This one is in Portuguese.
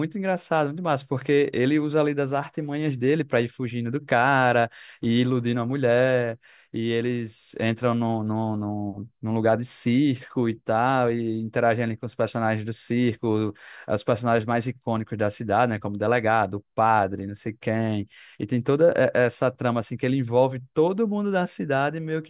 muito engraçado, muito massa, porque ele usa ali das artimanhas dele pra ir fugindo do cara e iludindo a mulher, e eles entram num, num, num, num lugar de circo e tal, e interagem ali com os personagens do circo, os personagens mais icônicos da cidade, né, como o delegado, o padre, não sei quem, e tem toda eh, essa trama, assim, que ele envolve todo mundo da cidade meio que